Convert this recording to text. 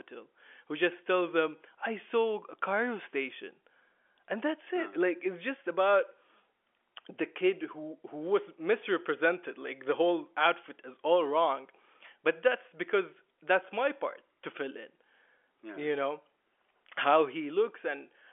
who just tells them, "I saw a Cairo station," and that's it. Mm. Like it's just about the kid who who was misrepresented like the whole outfit is all wrong but that's because that's my part to fill in yeah. you know how he looks and